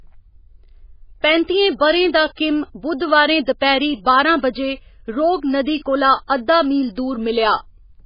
पैंत्तियें ब'रें दा किम बु़धवारें दपैह्‌‌री बारां बजे रोग नदी कोला अद्धा मील दूर मिलेआ।